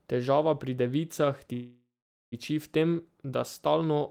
Težava pri devicah tiči v tem, da stalno